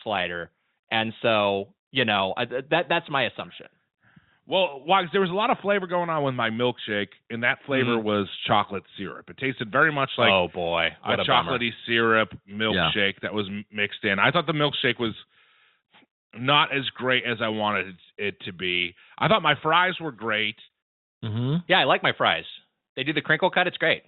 slider, and so you know I, that that's my assumption. Well, Wags, there was a lot of flavor going on with my milkshake, and that flavor mm. was chocolate syrup. It tasted very much like oh boy, what a, a chocolatey syrup milkshake yeah. that was mixed in. I thought the milkshake was not as great as I wanted it to be. I thought my fries were great. Mm-hmm. Yeah, I like my fries. They do the crinkle cut; it's great.